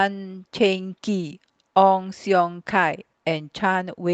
Tan Cheng Kee Ong Siong Kai and Chan Wei